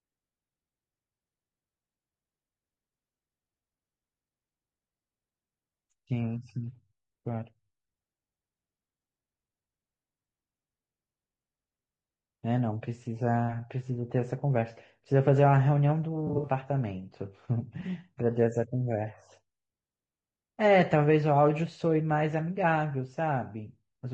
Sim, sim, claro. É, não, precisa, precisa ter essa conversa. Precisa fazer uma reunião do apartamento para ter essa conversa. É, talvez o áudio soe mais amigável, sabe? Usar